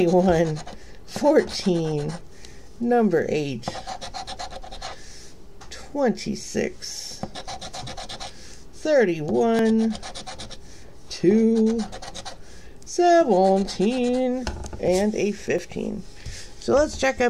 21. 14. Number 8. 26. 31. 2. 17 and a 15. So let's check up